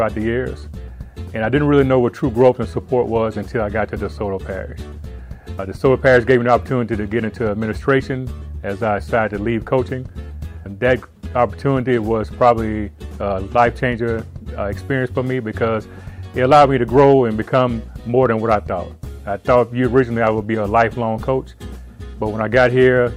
the years. And I didn't really know what true growth and support was until I got to DeSoto Parish. Uh, DeSoto Parish gave me the opportunity to get into administration as I decided to leave coaching. And that opportunity was probably a life changer uh, experience for me because it allowed me to grow and become more than what I thought. I thought originally I would be a lifelong coach, but when I got here,